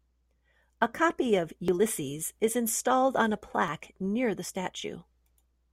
A copy of "Ulysses" is installed on a plaque near the statue.